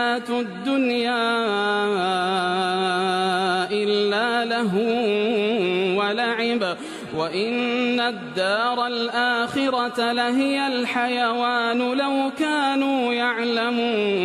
الدنيا إلا له ولعب وإن الدار الآخرة لهي الحيوان لو كانوا يعلمون